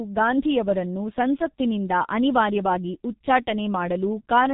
ಗಾಂಧಿಯವರನ್ನು ಸಂಸತ್ತಿನಿಂದ ಅನಿವಾರ್ಯವಾಗಿ ಉಚ್ಚಾಟನೆ ಮಾಡಲು